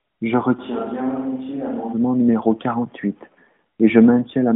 Je retire bien volontiers l’amendement numéro quarante-huit, et je maintiens